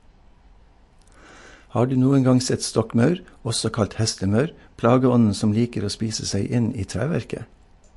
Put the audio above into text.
Har du noen gang sett stokkmaur, også kalt hestemaur, plageånden som liker å spise seg inn i treverket?